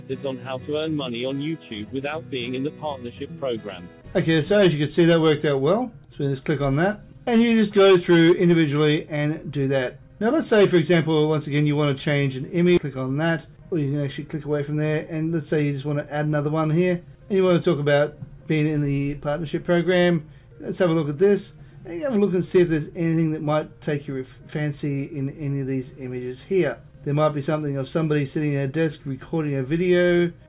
methods on how to earn money on YouTube without being in the partnership program. Okay, so as you can see that worked out well. So we just click on that and you just go through individually and do that. Now let's say for example once again you want to change an image, click on that or you can actually click away from there and let's say you just want to add another one here and you want to talk about being in the partnership program. Let's have a look at this and have a look and see if there's anything that might take your fancy in any of these images here. There might be something of somebody sitting at a desk recording a video,